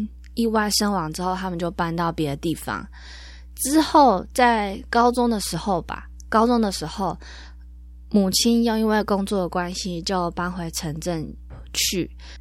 意外身亡之后，他们就搬到别的地方。之后在高中的时候吧，高中的时候。母亲又因为工作的关系就搬回城镇去，